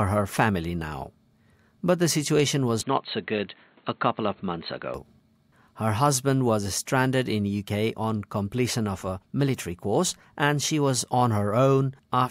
her family now. But the situation was not so good a couple of months ago. Her husband was stranded in UK on completion of a military course and she was on her own after